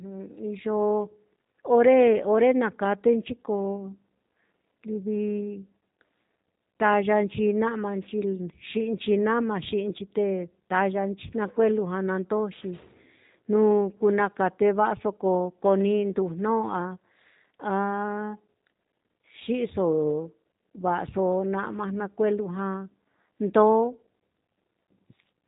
iyo ore ore nakatenchi ko livi tallanchi na'manchi xi'inchi nama, xi'inchi te tallanchi, na kue'e lujua na ndó, xi jnu kú nakate va'aso ko koni ndu jnó a a xi'iso va'aso na'ma naá nakue'e lujua na ndó.